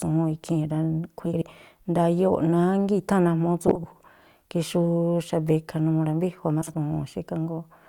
tsu̱wuu̱n ikhii̱n rá, a̱ꞌkhui̱ rí ndayóo̱ꞌ nángí, i̱tháa̱n najmúú tsú gu̱ꞌju̱, kexú xa̱bekha numuu ra̱mbíjua̱ má tsu̱wuu̱n xi, ikhaa jngóó,